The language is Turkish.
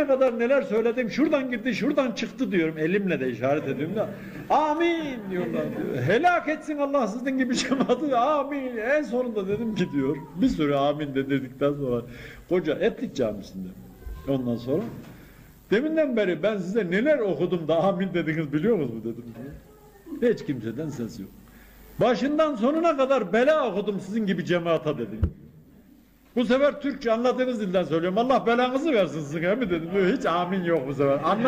kadar neler söyledim. Şuradan gitti şuradan çıktı diyorum. Elimle de işaret ediyorum da. Amin diyorlar. Diyor. Helak etsin Allah sizin gibi cemaatı. Amin. En sonunda dedim ki diyor. Bir sürü amin dedirdikten sonra. Koca Etlik Camisi'nde. Ondan sonra. Deminden beri ben size neler okudum da amin dediniz biliyor musunuz dedim. Diyor. Hiç kimseden ses yok. Başından sonuna kadar bela okudum sizin gibi cemaata dedim. Bu sefer Türkçe anladığınız dilden söylüyorum. Allah belanızı versin sizin mi dedim. Hiç amin yok bu sefer.